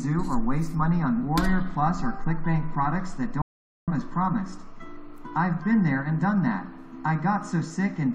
or waste money on Warrior Plus or ClickBank products that don't as promised? I've been there and done that. I got so sick and